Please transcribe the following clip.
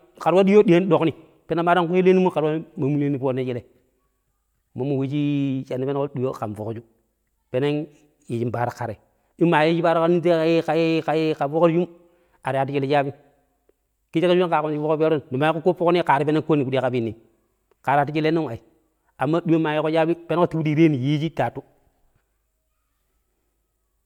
ƙira wa ɗiyo ɗiyaani ɗoƙmi peneng maa tangƙo yu eleeni mo ƙira waani mamulyanni foona shele mommo we shi shina penuƙo ɗiyo ƙan foƙju, peneng yiijin paaro ƙa te in maa yiiji paaro ƙa faƙjum ar wattu shele shaabum kiji ƙe shweeje ƙa kunji foƙ pepeerom ne ma yiiƙo ƙo foƙni ƙaa penu ƙo ne ti pidi ƙabi nim, ƙaaratu sheleenom ai. Amma diyo ma yeeƙo shaabi penuko ti piɗi yiireni yiiji ta wattu.